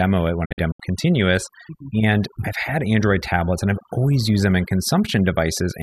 demo it when I demo continuous. Mm-hmm. And I've had Android tablets and I've always used them in consumption devices.